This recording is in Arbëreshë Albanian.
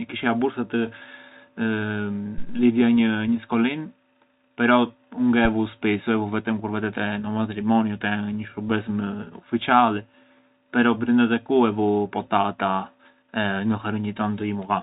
e kisha burë sa të lidhja një skolin pero u ngë e vu spisu, e vu vetëm kur vete te ndo matrimonië o te një shurbes më uficiali, però brënda te ku e vu po’ tata e ndo herë onji tantu jim vëlla.